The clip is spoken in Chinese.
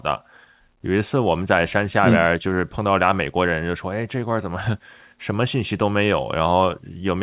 的。有一次我们在山下边，就是碰到俩美国人，就说：“哎，这块怎么什么信息都没有？然后有没